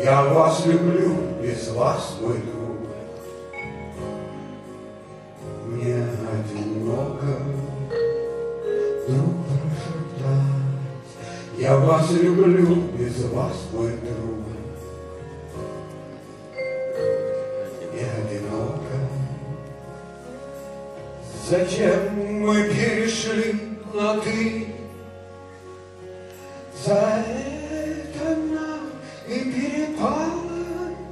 Я вас люблю, без вас мой друг. Я вас люблю, без вас мой друг. Я одиноко. Зачем мы перешли на ты? За это нам и перепало